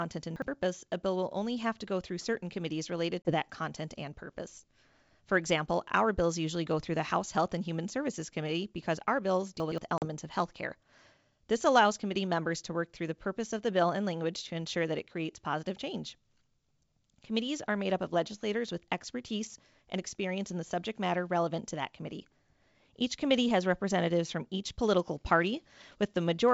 content and purpose, a bill will only have to go through certain committees related that content and purpose. For example, our bills usually go through the House Health and Human Services Committee because our bills deal with elements of healthcare. This allows committee members to work through the purpose of the bill and language to ensure that it creates positive change. Committees are made up of legislators with expertise and experience in the subject matter relevant to that committee. Each committee has representatives from each political party, with the majority